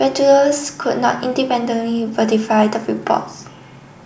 Reuters could not independently verify the reports